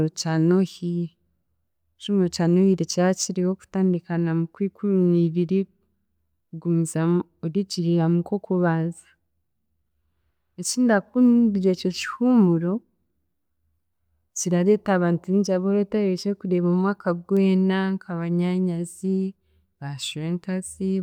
kya Nohiri. Ekihuumuro kya Nohiri kira kiriho okutandika na mu Kwikuminiibiri kugumizamu oriigirira mu Kwokubanza. Ekindakundira ekyo kihuumuro kirareeta abantu bingi aboraba otahererukire kureeba omwaka gwena nka banyaanyazi, ba shwenkazi,